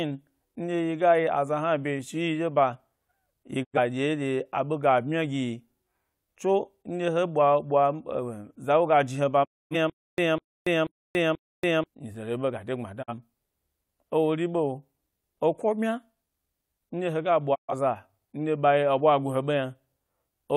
nɗye yiga yi aza hna ɓbyeshi yi ɗye ba yiga ɗye ɗye ɗye aɓe ga ɓmya fiyi, tso nɗye he ɓwa, ɓwa en-za woga jni he ba yna nyize re ɓe ga de gbma dam. Ewori ɓe, eko bmya nɗye hega ɓwa aza nɗye ɓa yi eɓwa gu he ɓe yna,